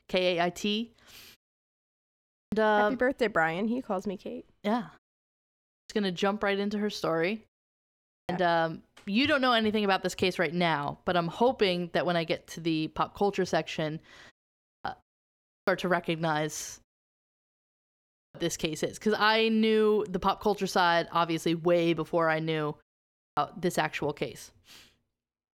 K A I T. uh, happy birthday, Brian. He calls me Kate. Yeah. just going to jump right into her story. and yeah. um, you don't know anything about this case right now, but I'm hoping that when I get to the pop culture section, start to recognize this case is because I knew the pop culture side obviously way before I knew about this actual case.